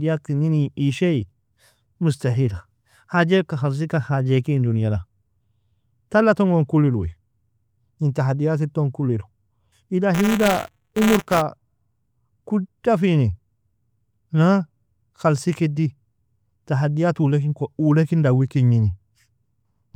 kignin ishei mustahila, haje ka hafzikan haje kin dunia la tala ton gon koliur uoei ilhi wida umorka kudafini khalsikidi, tahadiat ulekin dawi kignini.